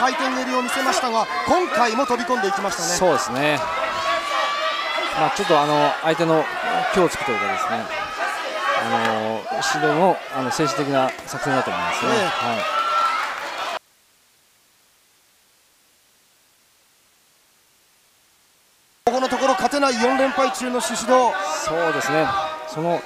回転蹴りを見せましたが今回も飛び込んでいきましたねそうですねまあ、ちょっとあの相手の気をつくというかですねあの指導のあの政治的な作戦だと思いますね、はい、ここのところ勝てない4連敗中の宍戸そうですねその